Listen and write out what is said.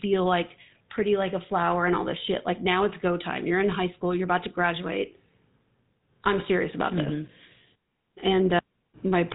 feel like pretty like a flower and all this shit. Like now it's go time. You're in high school, you're about to graduate. I'm serious about this. Mm-hmm. And uh, my